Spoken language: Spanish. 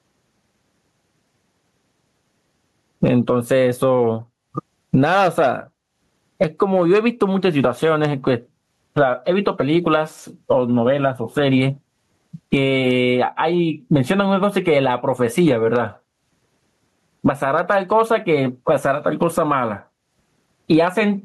Entonces eso, nada, o sea, es como yo he visto muchas situaciones, en que- o sea, he visto películas o novelas o series que hay, mencionan una cosa que la profecía, ¿verdad? pasará tal cosa que pasará tal cosa mala. Y hacen